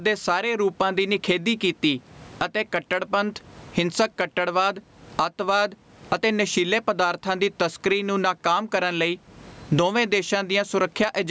ਦੇ ਸਾਰੇ ਰੂਪਾਂ ਦੀ ਨਿਖੇਧੀ ਕੀਤੀ ਅਤੇ ਕੱਟੜਪੰਥ, ਹਿੰਸਕ ਕੱਟੜਵਾਦ, ਅੱਤਵਾਦ ਅਤੇ ਨਸ਼ੀਲੇ ਪਦਾਰਥਾਂ ਦੀ ਤਸਕਰੀ ਨੂੰ ਨਾਕਾਮ ਕਰਨ ਲਈ ਦੋਵੇਂ ਦੇਸ਼ਾਂ ਦੀਆਂ ਸੁਰੱਖਿਆ